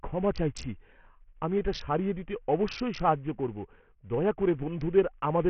ক্ষমা চাইছি। আমি এটা সারিয়ে দিতে অবশ্যই সাহায্য করব। দয়া করে বন্ধুদের আমাদের